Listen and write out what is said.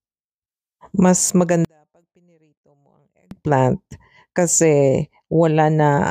Mas maganda pag pinirito mo ang eggplant kasi wala na